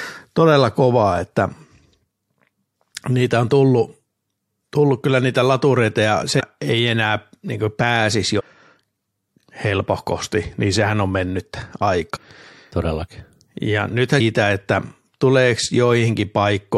todella kovaa, että niitä on tullut, tullut kyllä niitä latureita ja se ei enää niin pääsisi helpokosti, niin sehän on mennyt aika. todellakin. Ja nythän siitä, että tuleeko joihinkin paikkoihin